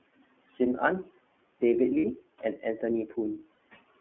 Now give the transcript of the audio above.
SIM Ann David Lee and Anthony Poon